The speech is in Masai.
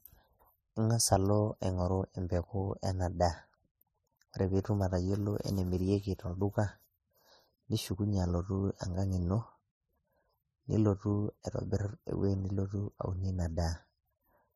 Ingas alo aingoru empeku ena daa. Ore pitum atayiolo enemirieki tolduka ,nishukunyie alotu enkang ino , nilotu aitobir ewueji nilotu aunie ina daa